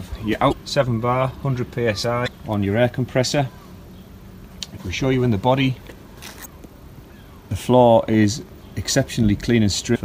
your 7 bar, 100 psi on your air compressor. If we show you in the body, the floor is exceptionally clean and straight for